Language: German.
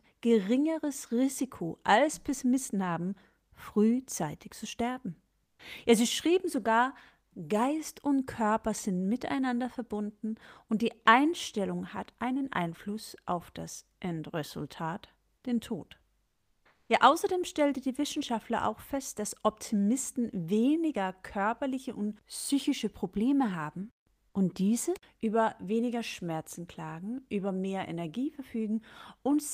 geringeres Risiko als Pessimisten haben, frühzeitig zu sterben. Ja, sie schrieben sogar, Geist und Körper sind miteinander verbunden und die Einstellung hat einen Einfluss auf das Endresultat, den Tod. Ja, außerdem stellte die Wissenschaftler auch fest, dass Optimisten weniger körperliche und psychische Probleme haben und diese über weniger Schmerzen klagen, über mehr Energie verfügen und